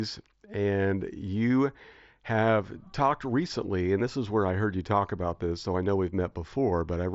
And you have talked recently, and this is where I heard you talk about this. So I know we've met before, but I